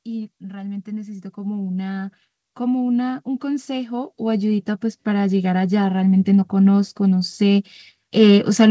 y realmente necesito como una, como una, un consejo o ayudita pues para llegar allá. Realmente no conozco, no sé. Eh, o sea, lo único